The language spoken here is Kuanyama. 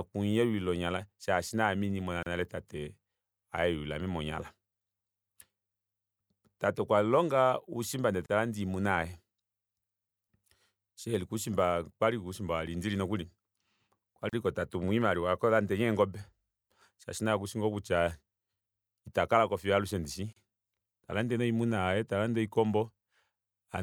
okumuyelulila onyala shaashi naame ina ndimona nale tate ayelulila meme onyala tate okwalonga oushimba ndee talande oimuna yaye eshi eli koushimba okwali koushimba wa luderitiz nokuli okwaliko tatumu oimaliwa aako landeni eengobe shaashi naye okushi ngoo kutya itakalako fiyo alushe ndishi talande nee oimuna yaye talande oikombo